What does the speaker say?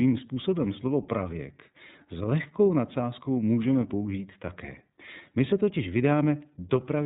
způsobem slovo pravěk s lehkou nadsázkou můžeme použít také. My se totiž vydáme do